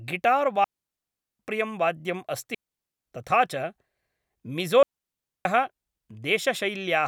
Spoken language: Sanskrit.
गिटार् लोकप्रियं वाद्यम् अस्ति तथा च मिज़ोजनेभ्यः देशशैल्याः